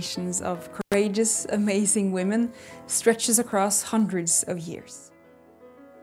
of courageous, amazing women stretches across hundreds of years.